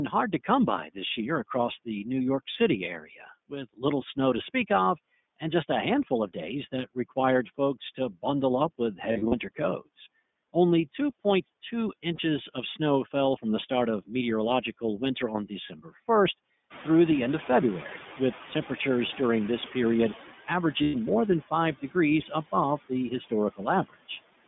hard to come by this year across the New York City area, with little snow to speak of and just a handful of days that required folks to bundle up with heavy winter coats. Only 2.2 inches of snow fell from the start of meteorological winter on December 1st through the end of February, with temperatures during this period averaging more than 5 degrees above the historical average.